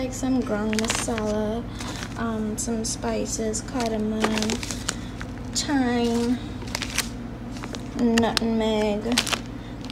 like some ground masala, um, some spices, cardamom, thyme, nutmeg,